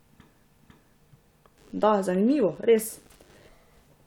Da, zanimivo, res.